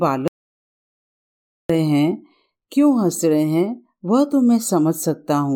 बालक रहे हैं क्यों हंस रहे हैं वह तो मैं समझ सकता